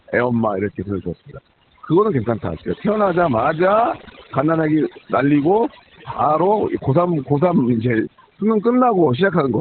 애엄마 이렇게 보내주셨습니다. 그거는 괜찮다. 진짜 태어나자마자 가난하게 날리고 바로 고3, 고3 이제 수능 끝나고 시작하는 거.